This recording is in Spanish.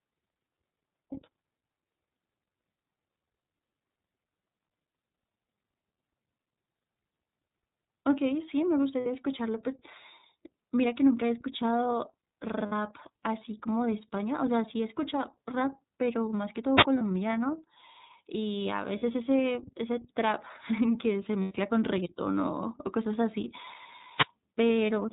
Ok, sí, me gustaría escucharlo. Pues mira que nunca he escuchado rap así como de España. O sea, sí he escuchado rap, pero más que todo colombiano. Y a veces ese, ese trap que se mezcla con reggaetón o, o cosas así. Pero